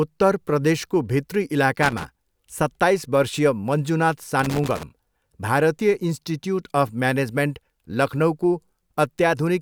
उत्तर प्रदेशको भित्री इलाकामा सत्ताइस वर्षीय मञ्जुनाथ सान्मुगम भारतीय इन्स्टिच्युट अफ् म्यानेजमेन्ट लखनउको अत्याधुनिक